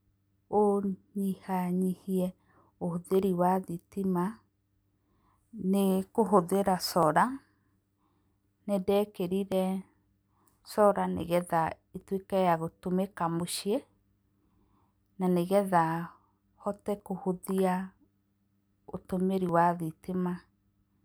ũnyiha nyihie ũhũthĩri wa thitima, nĩkũhũthĩra solar, nĩndekĩrire solar, nĩgetha ĩtuĩke ya gũtũmĩka mũciĩ, na nĩgetha hote kũhũthia ũtũmĩri wa thitima.